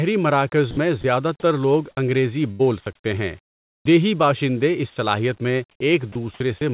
شہری مراکز میں زیادہ تر لوگ انگریزی بول سکتے ہیں، دیہی باشندے اس صلاحیت میں ایک دوسرے سے